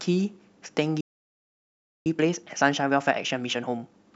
Quay Stangee Place and Sunshine Welfare Action Mission Home